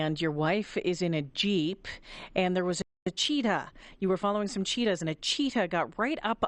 and your wife is in a jeep, and there was a cheetah. You were following some cheetahs, and a cheetah got right up